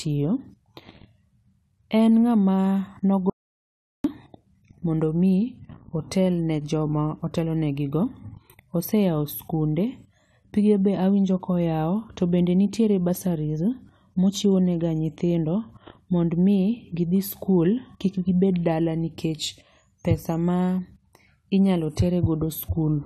moiyo. En ng'ama ne ogone mondo mi otel ne joma ne otelo negi go. Ose yawo sikunde, pige be awinjo ka oyawo to bende nitiere burseries mochiwo ne ga nyithindo mondo mi gidhi sukul kik gibed dala nikech pesa ma inyalo tere godo sikul